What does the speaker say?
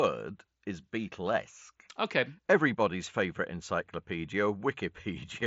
word is Beatlesque. Okay. Everybody's favourite encyclopedia, Wikipedia,